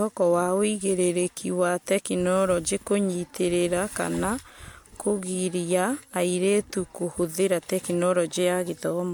mwĩhoko wa ũigĩrĩrĩki wa tekinoronjĩ kũnyitĩrĩra kana kũgiria airĩtu kũhũthĩra Tekinoronjĩ ya Githomo?